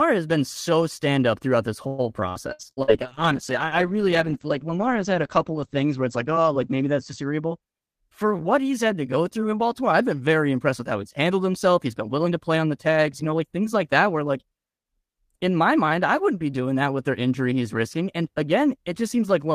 has been so stand up throughout this whole process. Like, honestly, I, I really haven't like Lamar has had a couple of things where it's like, oh, like maybe that's disagreeable. For what he's had to go through in Baltimore, I've been very impressed with how he's handled himself. He's been willing to play on the tags, you know, like things like that. Where like in my mind, I wouldn't be doing that with their injury he's risking. And again, it just seems like